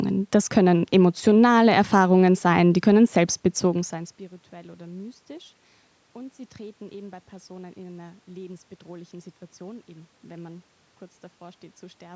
Das können emotionale Erfahrungen sein, die können selbstbezogen sein, spirituell oder mystisch und sie treten eben bei Personen in einer lebensbedrohlichen Situation, eben wenn man kurz davor steht zu sterben